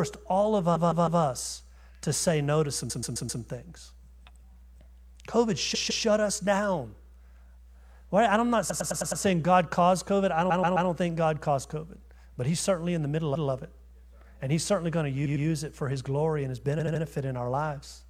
all of us to say no to some things. COVID shut us down. I'm not saying God caused COVID. I don't think God caused COVID, but He's certainly in the middle of it. And He's certainly going to use it for His glory and His benefit in our lives.